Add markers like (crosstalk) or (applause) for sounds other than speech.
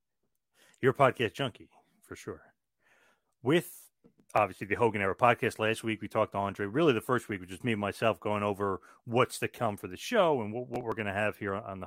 (laughs) You're a podcast junkie for sure. With obviously the Hogan Era podcast last week, we talked to Andre. Really, the first week was just me and myself going over what's to come for the show and what, what we're going to have here on the